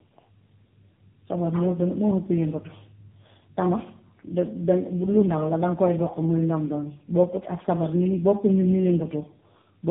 Sabar moo gën a, sabar moo ëpp yëngatu. Tama lu ndaw la daŋ koy boqu muy ndoŋ ndoŋi. Bokkut ak sabar ni ñuy, bokkuñ nu ñuñ nu ñuy yëngatoo.